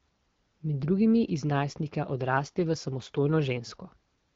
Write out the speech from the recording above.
Med drugim iz najstnika odraste v samostojno žensko.